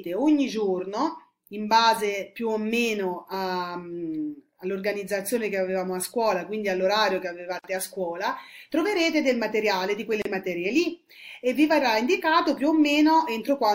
ogni giorno, in base più o meno a, mm, all'organizzazione che avevamo a scuola, quindi all'orario che avevate a scuola, troverete del materiale di quelle materie lì e vi verrà indicato più o meno entro quando